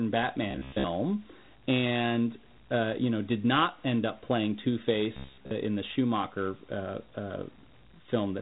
Batman film, and uh, you know did not end up playing Two Face uh, in the Schumacher uh, film that